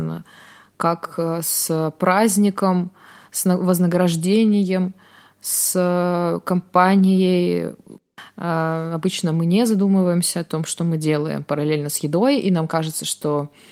как э, с праздником, с вознаграждением, с э, компанией. Обычно мы не задумываемся о том, что мы делаем параллельно с едой, и нам кажется, что